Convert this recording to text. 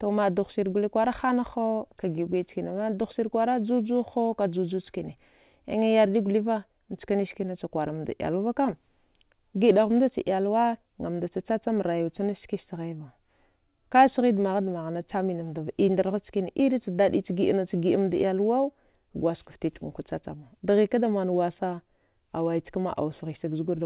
to maədughsir goli kwara hananghu ka giəugiəa mandughsir kwara juwujwahau ka juwujwa chkane ingan yardi goliva njakani skicha kwarmda ilawavakam ghiəa ghamdacha iyalwa ngamdacha chacham rayuwa ghnachske sghaiva ka sghid maghad maghane chaminamdava iyamdarghachkane irachdaəinach giəanacha giəamda iyalwau gwadjgaft tinkwa chachama dghikada manwasa awaichkama. au sighisag zgurda